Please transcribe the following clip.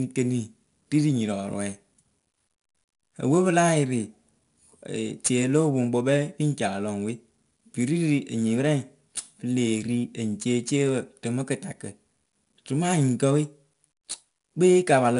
kenikeni ri rɨ nyirɔɔrɔɛ epǝ we pɨ láa yɩrɩ tie lo wɨpoŋkpǝ kpɛŋ pɨŋ ci alɔ ŋwɨ we pɨ ri rɨ enyipǝ rɛ pɨ lee ri enyiceeceepǝ rɨ mɨ kɨtakǝ rɨ mɨ anyɩŋkǝ we, kpe ka pa lɔ